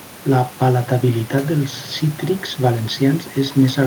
La palatabilitat dels cítrics valencians és més